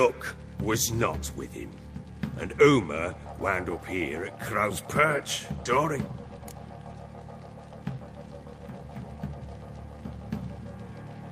Luck was not with him, and Uma wound up here at Crow's Perch. story.